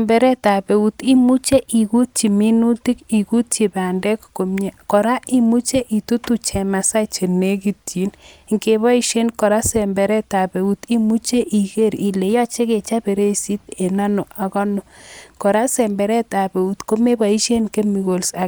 Semberetab eut imuche igutyii minutiik, iguutyii bandek komie, kora imuche itutuu chemasai chenekityin Ingeboishen kora semberetab eut imuche igeer Ile yoche kechob bereisit en ano ak ano, Kora en semberetab eut komeboishien kemikols